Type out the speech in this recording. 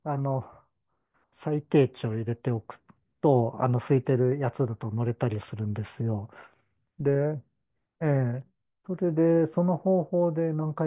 あの、最低値を入れておくと、あの、空いてるやつだと乗れたりするんですよ。で、ええ、それで、その方法で何回